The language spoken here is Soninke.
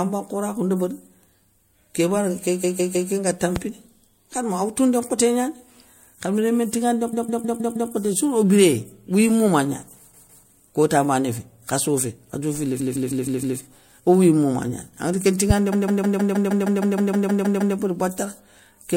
makhanba nkhorakhoundébérini, ké bané kéké nga tampini, hadama a woutoundé nkhoté gnani, khadamerémé tinŋandé nkhoté sourtou o biréyé, wouyi mouma gnani, kota bané fé, khasso fé, khassou fili fé, o wouyi mouma gnani, anŋa tou kén ntinŋandé mpéti batara,